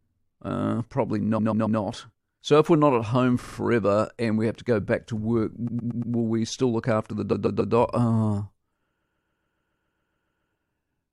Uh, probably not. So if we're not at home forever and we have to go back to work, will we still look after the dog? Oh,